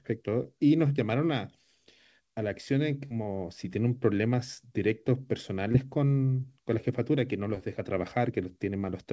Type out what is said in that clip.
respecto y nos llamaron a, a la acción en como si tienen problemas directos personales con, con la jefatura, que no los deja trabajar, que los tiene malos